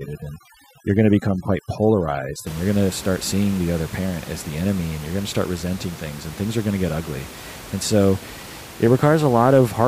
and you're going to become quite polarized and you're going to start seeing the other parent as the enemy and you're going to start resenting things and things are going to get ugly. And so it requires a lot of hard